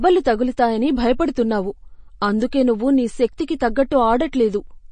దెబ్బలు తగులుతాయని భయపడుతున్నావు, అందుకే నువ్వు నీ శక్తికి తగ్గట్టు ఆడట్లేదు.